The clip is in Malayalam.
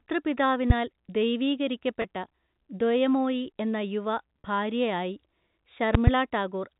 ഭർതൃപിതാവിനാൽ ദൈവീകീകരിക്കപ്പെട്ട ദൊയമോയി എന്ന യുവ ഭാര്യയായി ശർമിള ടാഗോർ